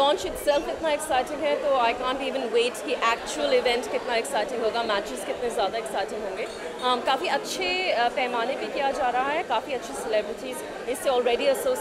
launch itself इतना exciting है तो I can't even wait कि actual event कितना exciting होगा matches कितने ज़्यादा exciting होंगे um, काफ़ी अच्छे पैमाने पे किया जा रहा है काफ़ी अच्छे celebrities इससे already